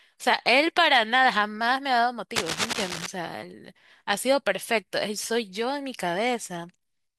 O sea, él para nada, jamás me ha dado motivos, ¿me entiendes? O sea, él ha sido perfecto. Él soy yo en mi cabeza